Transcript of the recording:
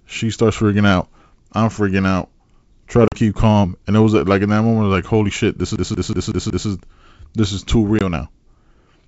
She starts freaking out. I'm freaking out. Try to keep calm. And it was like in that moment, was like, holy shit, this is this is too real now.